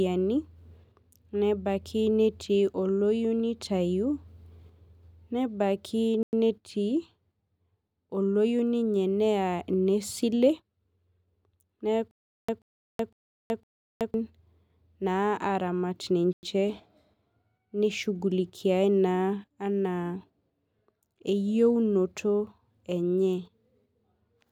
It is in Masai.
netii oloyieu nitayu nebaki oloyieu neya enesile neaku aramat ninche nishugulikiai ana eyieunoto enye .